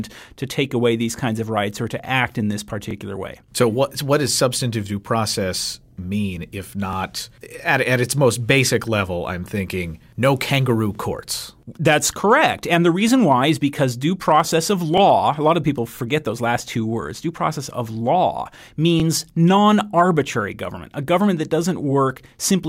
to take away these kinds of rights or to act in this particular way. So, what, what is substantive due process mean if not at, at its most basic level i'm thinking no kangaroo courts. That's correct. And the reason why is because due process of law, a lot of people forget those last two words. Due process of law means non arbitrary government, a government that doesn't work simply